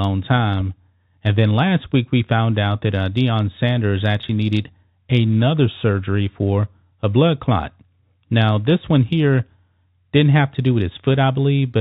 long time. And then last week, we found out that uh, Deion Sanders actually needed another surgery for a blood clot. Now, this one here didn't have to do with his foot, I believe, but